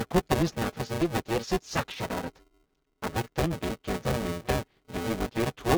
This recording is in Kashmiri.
كھوت تمِس نفرٕ سندِ وتیرٕ سۭتۍ سخ شرارت ۔ اگر تٔمۍ بییہ كینژن مِنٹن یہیہ وطیرٕ تھوو